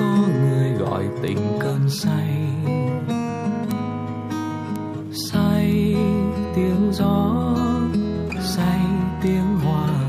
có người gọi tình cờ men say say tiếng gió say tiếng hoa